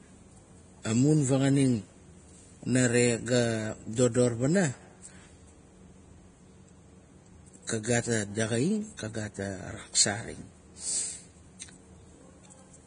amun vanganing nare ga dodor wana ka gaat a daxaing ka gaat a raksaring.